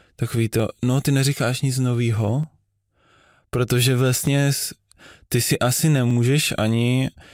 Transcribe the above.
takový to, no ty neříkáš nic novýho, protože vlastně ty si asi nemůžeš ani